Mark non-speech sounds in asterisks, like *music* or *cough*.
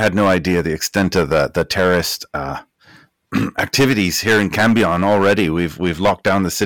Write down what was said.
had no idea the extent of the the terrorist." Uh, *clears throat* activities here in Cambion already. We've we've locked down the